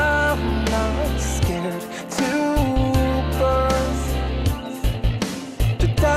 I'm not.